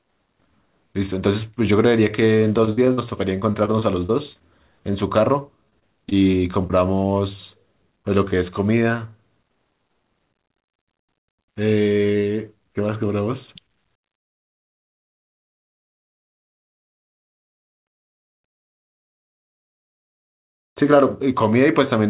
Listo, entonces pues yo creería que en dos días nos tocaría encontrarnos a los dos en su carro y compramos pues, lo que es comida. Eh, ¿qué más compramos? Sí, claro, y comida y pues también